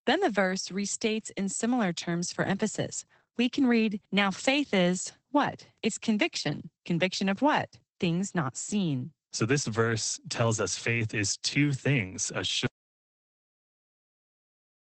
Then the verse restates in similar terms for emphasis. We can read, Now faith is what? It's conviction. Conviction of what? Things not seen. So, this verse tells us faith is two things assurance